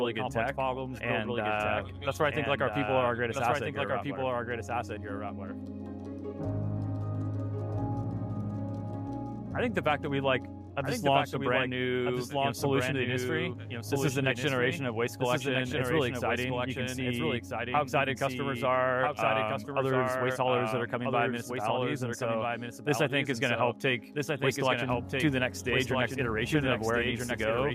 really complex problems, build really good tech. And uh, that's where I think like our people are our greatest asset here at Routeware. I think the fact that we like have just launched a brand new you know solution to the industry. This is the next generation of waste collection. It's really exciting. You can see how excited customers are, um, others waste haulers that are coming by municipalities, and so this I think is going to help take waste collection to the next stage or next iteration